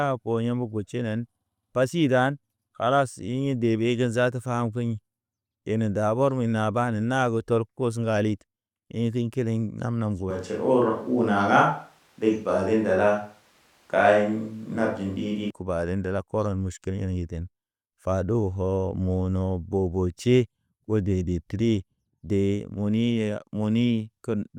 sako yambo gotʃinen, pasi dan kalas i ḭ debe ge zaata kam keɲ. Yene dabɔr me naba ne nago tor koso ŋgalid. Ḭ tinkiliŋ nam- nam guwatʃḛ ɔrnɔ u naŋa, ɗeg badin dala kaɲen nap jin ɗi-ɗi kuba ɗen dala kɔrɔ meʃ keni yen iden. Faɗo hɔ mono bobo tʃi, ɓode de tri, dee moni, moni ken